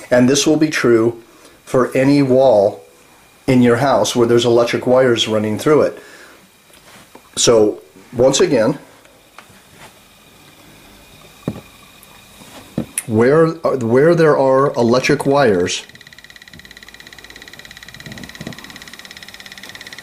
And this will be true for any wall in your house where there's electric wires running through it. So once again, where, where there are electric wires,